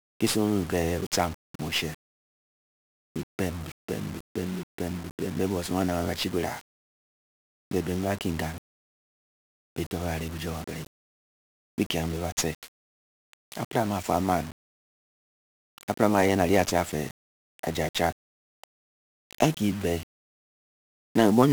kyisung ke bi ca aku ke'o-shee. byi-pem-byi pem mbe-bwasung banange ba'chi byira ne be-nube-baking kan bé to-be bi jou ba'ryi bi kye-kan-be-ba'se ápràma afu'a ma'n aprama a yen a'ryi a'ce a'feing ajé a'chat a'kibe nang